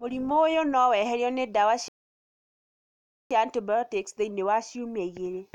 Mũrimũ ũyũ no weherio nĩ ndawa cia antibiotics thĩinĩ wa ciumia igĩrĩ